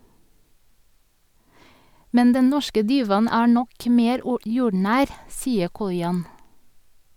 Men den norske divaen er nok mer jordnær , sier Kojan.